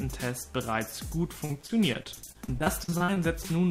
Test bereits gut funktioniert. Das Design setzt nun